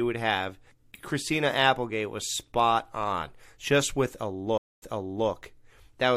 would have. Christina Applegate was spot on, just with a look. That